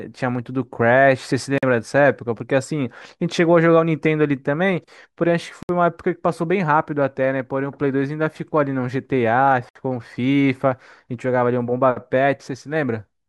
tinha muito do Crash. Você se lembra dessa época? Porque assim, a gente chegou a jogar o Nintendo ali também. Porém, acho que foi uma época que passou bem rápido até, né? Porém, o Play 2 ainda ficou ali no GTA, ficou um FIFA, a gente jogava ali um Bomba pet você se lembra?